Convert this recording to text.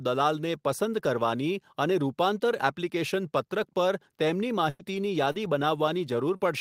દલાલને પસંદ કરવાની અને રૂપાંતર એપ્લિકેશન પત્રક પર તેમની માહિતીની યાદી બનાવવાની જરૂર